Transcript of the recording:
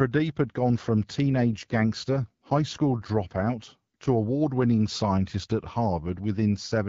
Pradeep had gone from teenage gangster, high school dropout, to award winning scientist at Harvard within seven